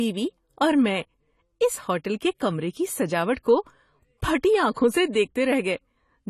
بیوی اور میں اس ہوٹل کے کمرے کی سجاوٹ کو پھٹی آنکھوں سے دیکھتے رہ گئے